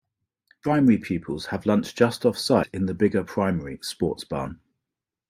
Primary pupils have lunch just offsite in the Biggar Primary Sports Barn.